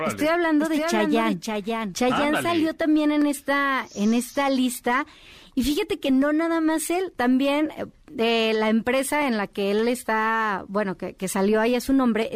Órale. Estoy hablando de Chayán. Chayanne salió también en esta, en esta lista. Y fíjate que no nada más él, también de eh, eh, la empresa en la que él está, bueno, que, que, salió ahí a su nombre,